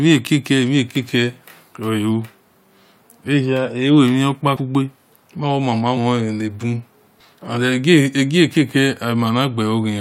kake oau ahia awimikakuga maomama uonabu and agekake manigeome